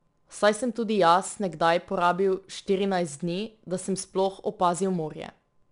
Saj sem tudi jaz nekdaj porabil štirinajst dni, da sem sploh opazil morje.